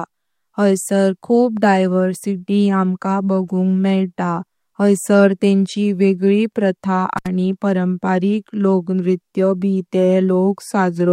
हायसार खूप डायवर्सिटी आमका बघुंग मेयता। हायसार तेंची वेगळी प्रथा आनी पारंपारिक लोकनृत्य ब ते लोक सजरो